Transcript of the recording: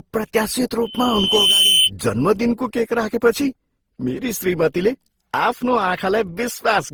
अप्रत्याशित रूपमा उनको अगाडि जन्मदिनको केक राखेपछि मेरी श्रीमतीले आफ्नो आँखालाई विश्वास